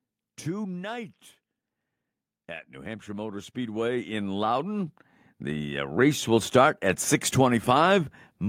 tonight at New Hampshire Motor Speedway in Loudon. The uh, race will start at 625.